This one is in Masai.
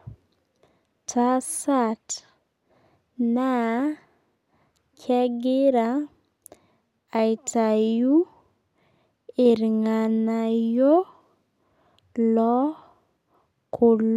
tasat, naa kegira aitayu irng'anayio lokulo